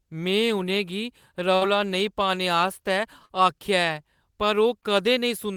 में उʼनें गी रौला नेईं पाने आस्तै आखेआ ऐ, पर ओह् कदें नेईं